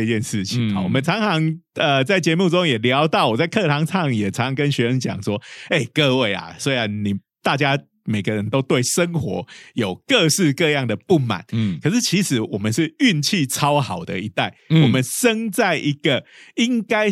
件事情好，我们常常呃在节目中也聊到，我在课堂上也常跟学生讲说：“哎，各位啊，虽然你大家每个人都对生活有各式各样的不满，嗯，可是其实我们是运气超好的一代，我们生在一个应该